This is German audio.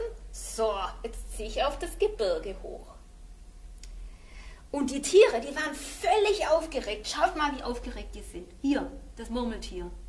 so, jetzt ziehe ich auf das Gebirge hoch. Und die Tiere, die waren völlig aufgeregt. Schaut mal, wie aufgeregt die sind. Hier, das Murmeltier.